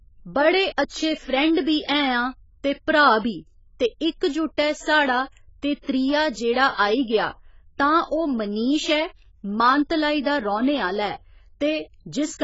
बड़े अच्छे फ्रेंड बी है'आं ते भ्राऽ बी ते इकजुट्ट ऐ साढ़ा ते त्रीया जेह्ड़ा आई गेआ तां ओह् मनीष ऐ मानतलाई दा रौह्‌ने आह्‌ला ऐ ते जिस